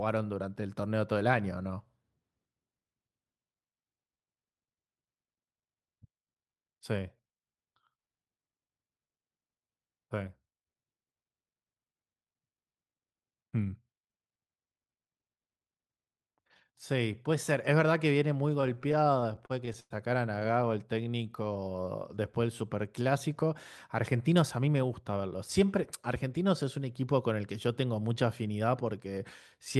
jugaron durante el torneo todo el año, ¿no? Sí, sí. Mm. Sí, puede ser. Es verdad que viene muy golpeado después de que sacaran a Gago el técnico después del Superclásico. Argentinos a mí me gusta verlos. Siempre, Argentinos es un equipo con el que yo tengo mucha afinidad porque